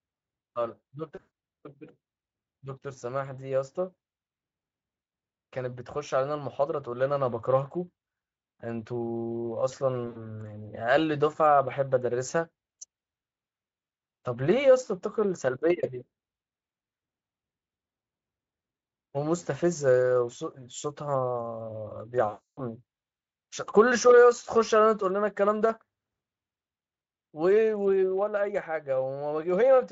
لا لا. دكتور دكتور سماح دي يا اسطى كانت بتخش علينا المحاضره تقول لنا انا بكرهكم انتوا اصلا يعني اقل دفعه بحب ادرسها طب ليه يا اسطى الطاقه السلبيه دي ومستفزه وص- صوتها بيعصبني مش- كل شويه يا اسطى تخش علينا تقول لنا الكلام ده و... و... ولا اي حاجه وما- وهي ما